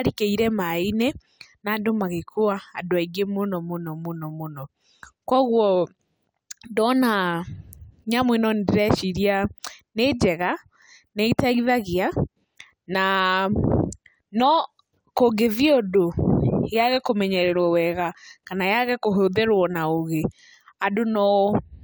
nĩyarikĩire maaĩ-inĩ, na andũ magĩkua andũ aingĩ mũno mũno mũno. Koguo ndona nyamũ ĩno ndĩreciria nĩ njega, nĩĩteithagia, no kũngĩthiĩ ũndũ yage kũmenyererwo wega kana yage kũhũthĩrwo na ũgĩ,